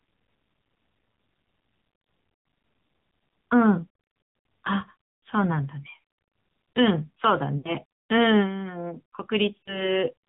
うん。あ、そうなんだね。うん、そうだね。うん、うん国立